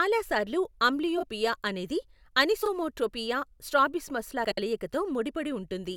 చాలా సార్లు, అంబ్లియోపియా అనేది అనిసోమెట్రోపియా, స్ట్రాబిస్మస్ల కలయికతో ముడిపడి ఉంటుంది.